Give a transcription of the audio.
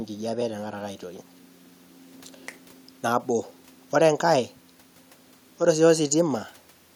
aitoki nabo ore enka ore sii ositima